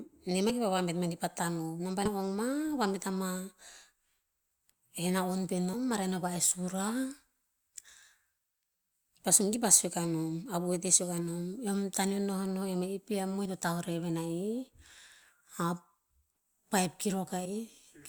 de mah kipah vabet mani pa tanuv. Nom paena ong mah, vabet ama he naon pe nom, maren a vaes o sura, pah sun ki pah sue ka nom. Avu oete pah sue kanom, eom taneo nohnoh em a i pi a mohin to taurev en a i, a paep kirok ka i,